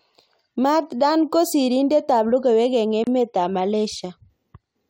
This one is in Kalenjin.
Mat Dan ko sirindet ab logoiwek eng emet ab Malaysia.